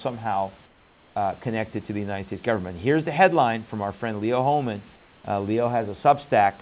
somehow uh, connected to the United States government. Here's the headline from our friend Leo Hohmann. Uh, Leo has a Substack.